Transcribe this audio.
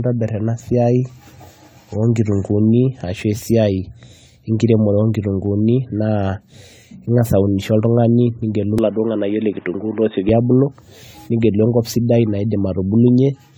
tenintobirr ena siai ooo nkitunguni naa ingas aunishoo oltunganii nigeluu inganayioo loosiokii aabulu enkop sidai